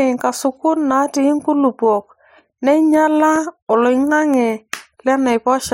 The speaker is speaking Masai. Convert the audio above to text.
nkasukun naatii nkulupuok neinyala oloing'ang'e le naiposha